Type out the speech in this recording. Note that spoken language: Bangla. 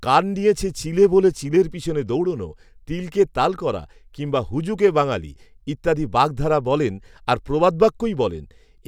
কান নিয়েছে চিলে, বলে চিলের পেছনে দৌড়ানো; তিলকে তাল করা কিংবা হুজুগে বাঙালি, ইত্যাদি বাগধারা বলেন আর প্রবাদবাক্যই বলেন,